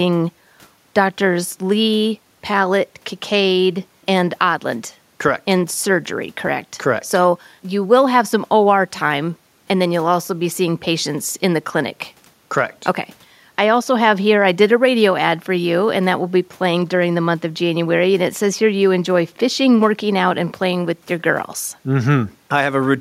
doctors Li, Palit, Kakade, and Odland. Correct. In surgery, correct? Correct. So you will have some OR time, and then you'll also be seeing patients in the clinic. Correct. Okay. I also have here, I did a radio ad for you, and that will be playing during the month of January. And it says here you enjoy fishing, working out, and playing with your girls. Mm-hmm. I have a